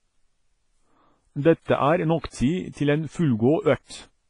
Dette er nok tid til en fullgod økt.